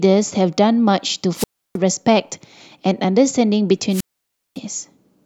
leaders have done much to respect and understanding between communities